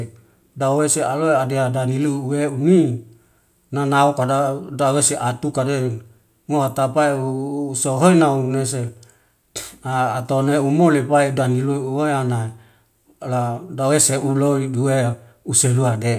dawese aloe adea dadilu uwe ni nanau kada dawese atuka de mo hatapai u sohoina u nese atoneu omulepai danilu uweana la dawese uloli duwe usiluade.